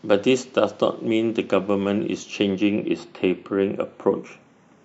but this does not mean the government is changing its tapering approach